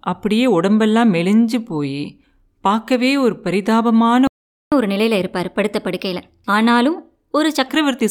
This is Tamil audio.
அப்படியே உடம்பெல்லாம் மெலிஞ்சு போய் பார்க்கவே ஒரு பரிதாபமான ஒரு நிலையில் இருப்பார் படுத்த படுக்கையில் ஆனாலும் ஒரு சக்கரவர்த்தி